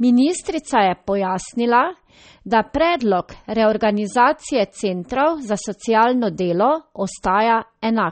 Ministrica je pojasnila, da predlog reorganizacije centrov za socialno delo ostaja enak.